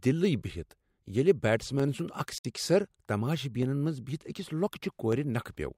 دِلٕے بہتھ ییلہِ بیٹس مینن سٗند اكھ سِكسر تماشہِ بینن منز بِہِتھ اكِس لوكٕچہِ كورِ نكھٕ پیو٘ ۔